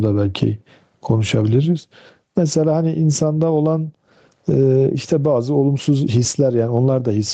da belki konuşabiliriz. Mesela hani insanda olan e, işte bazı olumsuz hisler yani onlar da his